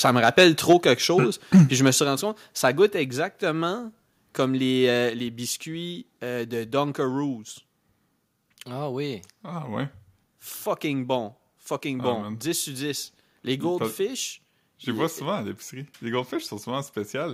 me rappelle trop quelque chose. puis je me suis rendu compte, ça goûte exactement comme les, euh, biscuits de euh, de Dunkaroos. Ah oui. Ah ouais. Fucking bon. Fucking ah, bon. 10 sur 10. Les goldfish. Je les vois souvent à l'épicerie. Les goldfish sont souvent spéciales,